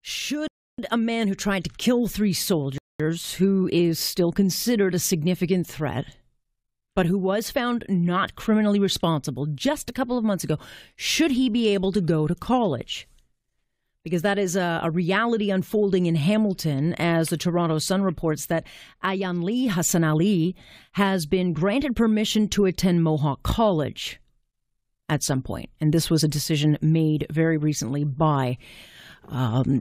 Should a man who tried to kill three soldiers, who is still considered a significant threat, but who was found not criminally responsible just a couple of months ago, should he be able to go to college? Because that is a, a reality unfolding in Hamilton, as the Toronto Sun reports that Ayanle Hassan Ali has been granted permission to attend Mohawk College at some point. And this was a decision made very recently by um,